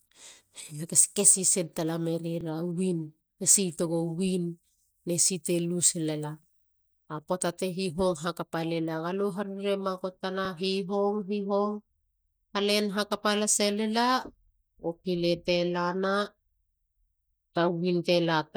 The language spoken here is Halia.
keskesi sil tala merira win. esi togo win ne si te lus lala. A poata te hihong hakapa lila. galo rurema gotana hihong. hihong. ha len hakapa lase lila. oke. bete lana ba win te la